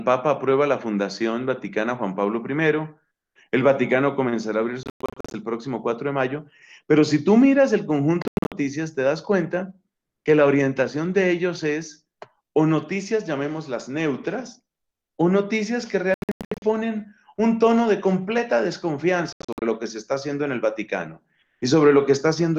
aprueba la Fundación Vaticana Juan Pablo I, el Vaticano comenzará a abrir sus puertas el próximo 4 de mayo, pero si tú miras el conjunto de noticias, te das cuenta que la orientación de ellos es o noticias, llamémoslas neutras, o noticias que realmente ponen un tono de completa desconfianza sobre lo que se está haciendo en el Vaticano y sobre lo que está haciendo